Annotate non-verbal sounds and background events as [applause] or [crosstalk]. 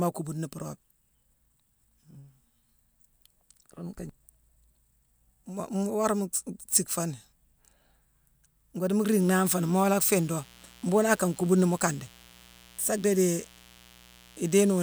akuubuni puropi. [unintelligible] moo-worama-mu-siick fooni, ngoo dii mu riighnangh fooni. Moo la fiido, mbuughune akane kuubuni, mu kandi, sa dii dii idéénowu